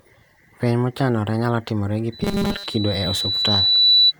Fueny mochanore nyalo timore gi pim mar kido e osuptal